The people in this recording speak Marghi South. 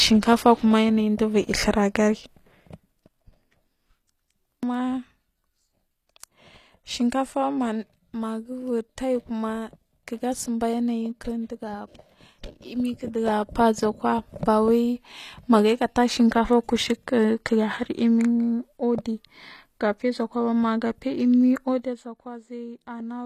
shinkafa kumayana yi dubur aiy thur agari kuma shi shinkafa magubur teyi ma kikga sinba yanayik imik ɗiga fuw zaik wa bawai magayi gatah shinkafa kushu gu kik ga hir imi uɗi kefe zekwaba magafen imi udi azekwa amul